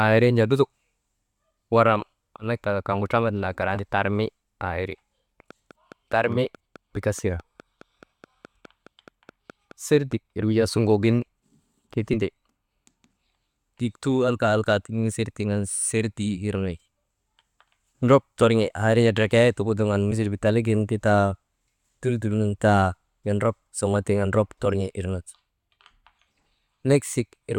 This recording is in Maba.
Aa irin jaa lutok waram anak taka kaŋgu traman tindika Garanti tarmi aa iri, tarmi bikasira, serdik wirgu jaa suŋogin ti tindi, diltuu alka alka dindiŋsirtinŋ tiŋ an sertuu irnu wi, ndrop torŋi wirnu jaa ndrekee ti wuduŋan misil daligin ti taa, durdur nun taa bee ndrop soŋoo tiŋ an ndrop torŋi irnu ti, neksik wirgu